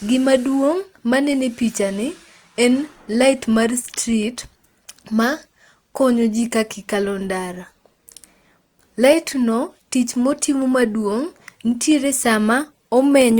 gimaduong' maneno e pichani en light mar street makonyo ji ka gi kalo ndara. light no, tich motimo maduong' nitiere sama omenyo